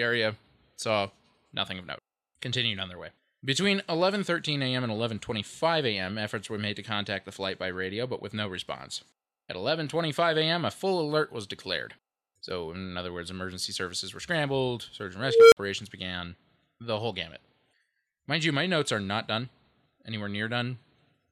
area, saw nothing of note continued on their way. Between 11:13 a.m. and 11:25 a.m., efforts were made to contact the flight by radio, but with no response. At 11:25 a.m., a full alert was declared. So, in other words, emergency services were scrambled, search and operations began, the whole gamut. Mind you, my notes are not done, anywhere near done,